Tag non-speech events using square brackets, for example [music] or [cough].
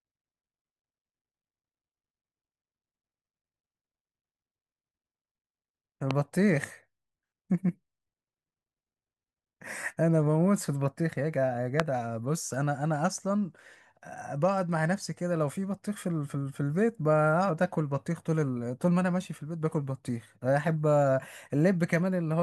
البطيخ [laughs] انا بموت في البطيخ يا جدع يا جدع بص انا انا اصلا آه، بقعد مع نفسي كده لو في بطيخ في ال- في ال- في البيت بقعد اكل بطيخ طول ال... طول ما انا ماشي في البيت باكل بطيخ احب اللب كمان اللي هو